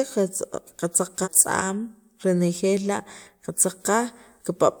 qatzaq atz'aam renejeel la' qatzaq qaj kipaq'pat